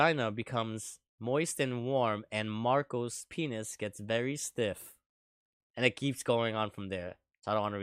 vagina becomes moist and warm, and Marco's penis gets very stiff. And it keeps going on from there. So I don't want to